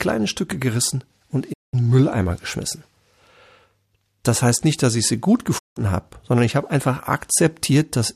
kleine Stücke gerissen und in den Mülleimer geschmissen. Das heißt nicht, dass ich sie gut gefunden habe, sondern ich habe einfach akzeptiert, dass